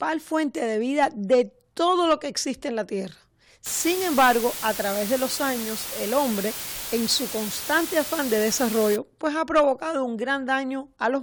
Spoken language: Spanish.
fuente de vida de todo lo que existe en la Tierra. Sin embargo, a través de los años, el hombre, en su constante afán de desarrollo, pues ha provocado un gran daño a los